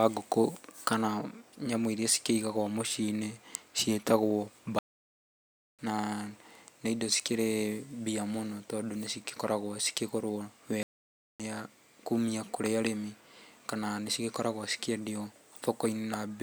ngũkũ kana nyamũ iria cikĩigagwo muciĩ-ini ciĩtagwo mbata. Na ni indo cikĩrĩ mbia mũno tondũ nĩcigĩkoragwo cikĩgũrwo wega kumia kũrĩ arĩmi, kana nĩcigĩkoragwo cikĩendio thoko-inĩ na mbei